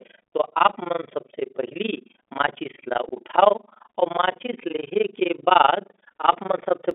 तो ओमे से तिल्ली निकाल के तिल्ली ला